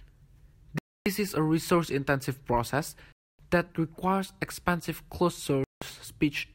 This is a resource-intensive process that requires expensive closed-source speech